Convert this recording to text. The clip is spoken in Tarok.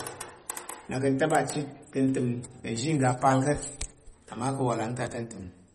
nak a ta ɓa chit ntəm ka̱ nzhi ngga pal ka̱t ama ka walang ta ntəm